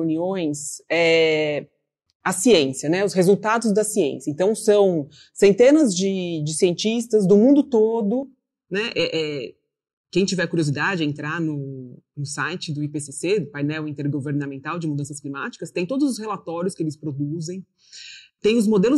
reuniões é, a ciência, né, os resultados da ciência. Então são centenas de, de cientistas do mundo todo, né, é, é, quem tiver curiosidade, entrar no, no, site do IPCC, do Painel Intergovernamental de Mudanças Climáticas, tem todos os relatórios que eles produzem. Tem os modelos